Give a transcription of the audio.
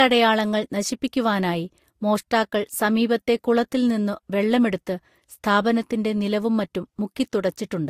വിരലടയാളങ്ങൾ നശിപ്പിക്കുവാനായി മോഷ്ടാക്കൾ സമീപത്തെ കുളത്തിൽ നിന്നു വെള്ളമെടുത്ത് സ്ഥാപനത്തിൻറെ നിലവും മറ്റും മുക്കിത്തുടച്ചിട്ടുണ്ട്